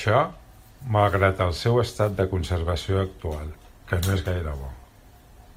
això, malgrat el seu estat de conservació actual, que no és gaire bo.